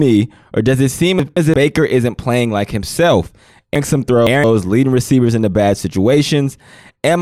me, or does it seem as if Baker isn't playing like himself, airing some throws, leading receivers into bad situations? Am